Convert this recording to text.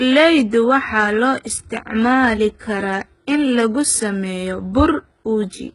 Galleyda waxaa loo isticmaali karaa in lagu sameeyo bur uji.